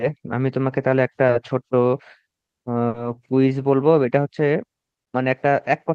আমি তোমাকে তাহলে একটা ছোট্ট কুইজ বলবো এটা হচ্ছে মানে একটা এক